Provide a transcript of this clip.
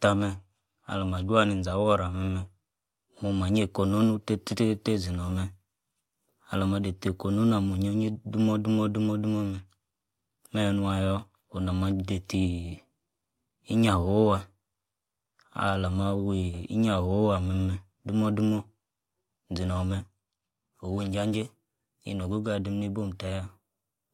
tah meh, alama juaninzi aworah ah-meh-meh, moma-nyeikononu teitei tei zinor meh, alama deita ko eikononu ah-mel onyo- nyi dumor-dumor-dumor-dumor meh, meh nua yor oramah deitiii inyatue owor-alama will inyafue owowah meh-meh, dumor-dumor zinor meh, onwii janjei, ino-go-go adim nibom taya